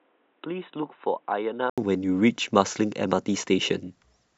Please Look For Ayanna when YOU REACH Marsiling M R T Station